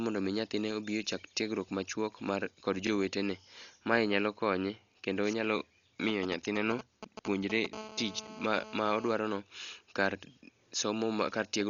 mondo omi nyathine obi ochak tiegruok machuok mar kod jowetene. Mae nyalo konye kendo nyalo miyo nyathineno puonjore tich ma ma odwarono kar somo mar, kar tiegruok